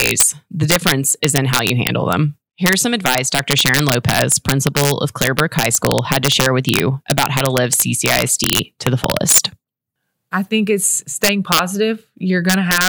days. The difference is in how you handle them. Here's some advice Dr. Sharon Lopez, principal of Clearbrook High School, had to share with you about how to live CCISD to the fullest. I think it's staying positive. You're going to have